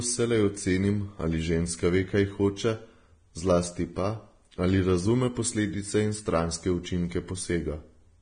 vselej ocenim, ali ženska ve, kaj hoče, zlasti pa, ali razume posledice in stranske učinke posega.